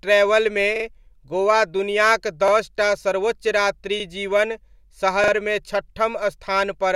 ट्रैवलमे गोवा दुनियाक दस टा सर्वोच्च रात्रिजीवन शहरमे छठम स्थानपर